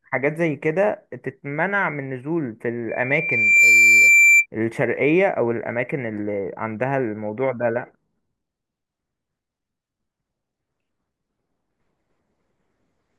حاجات زي كده تتمنع من النزول في الاماكن ال- الشرقية او الاماكن اللي عندها الموضوع ده لا